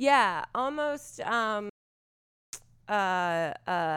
Yeah, almost. Um, uh, uh,